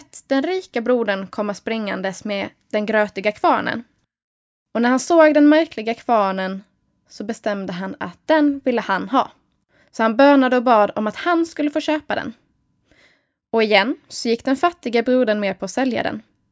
sett den rika brodern komma springandes med den grötiga kvarnen. Och när han såg den märkliga kvarnen så bestämde han att den ville han ha. Så han bönade och bad om att han skulle få köpa den. Och igen så gick den fattiga brodern med på att sälja den.